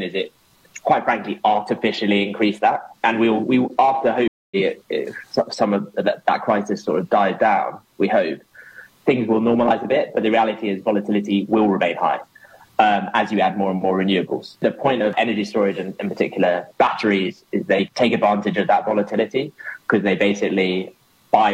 is it, quite frankly, artificially increased that. And we'll, we, after hopefully, some of that, that crisis sort of died down, we hope things will normalize a bit, but the reality is volatility will remain high. Um, as you add more and more renewables. The point of energy storage, and in particular batteries, is they take advantage of that volatility because they basically buy